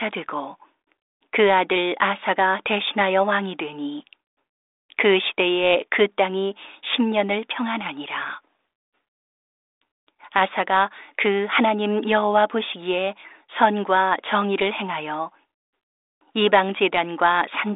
장사되고 그 아들 아사가 대신하여 왕이 되니 그 시대에 그 땅이 10년을 평안하니라. 아사가 그 하나님 여호와 보시기에 선과 정의를 행하여 이방 제단과 산당을